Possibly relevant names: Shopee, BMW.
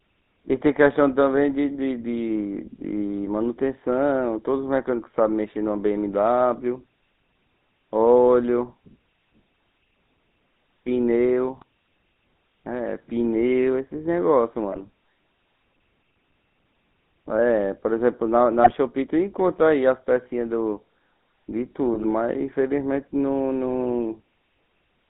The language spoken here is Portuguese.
E tem questão também de, de, de, de manutenção. Todos os mecânicos sabem mexer numa BMW, óleo, pneu, é, pneu, esses negócios, mano. É, por exemplo, na, na Shopee tu encontra aí as pecinhas do, de tudo, mas infelizmente não, não,